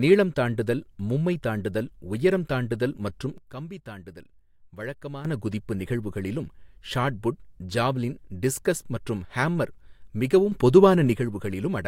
நீளம் தாண்டுதல், மும்மை தாண்டுதல், உயரம் தாண்டுதல் மற்றும் கம்பி தாண்டுதல், வழக்கமான குதிப்பு நிகழ்வுகளிலும் ஷாட் புட், ஜாவ்லின், டிஸ்கஸ் மற்றும் ஹமர், மிகவும் பொதுவான நிகழ்வுகளிலும்